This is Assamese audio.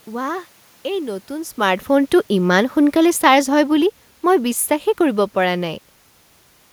ৱাহ, এই নতুন স্মাৰ্টফোনটো ইমান সোনকালে চাৰ্জ হয় বুলি মই বিশ্বাসেই কৰিব পৰা নাই!